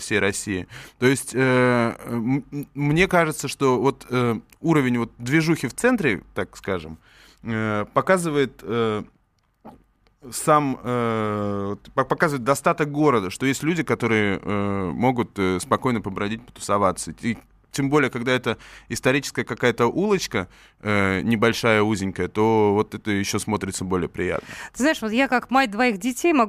всей России. То есть э, мне кажется, что вот э, уровень вот движухи в центре, так скажем, э, показывает... Э, сам э, показывает достаток города, что есть люди, которые э, могут э, спокойно побродить, потусоваться. И тем более, когда это историческая какая-то улочка, э, небольшая, узенькая, то вот это еще смотрится более приятно. Ты знаешь, вот я как мать двоих детей могу